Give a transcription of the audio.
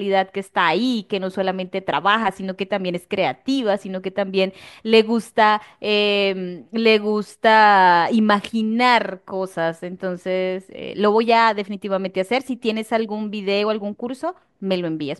que está ahí, que no solamente trabaja, sino que también es creativa, sino que también le gusta, em, le gusta imaginar cosas. Entonces, eh, lo voy a definitivamente hacer. Si tienes algún video, algún curso, me lo envías,